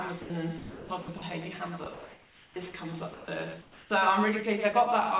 Amazon and put the Toddler Behaviour Handbook, this comes up first. So I'm really pleased I got that